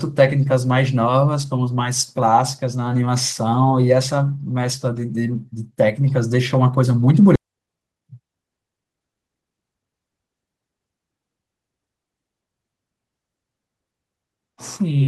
técnicas mais novas como as mais clássicas na animação, e essa mescla de, de, de técnicas deixou uma coisa muito bonita.